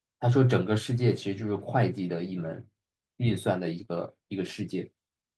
他说，整个世界其实就是会计的一门运算的一个一个世界，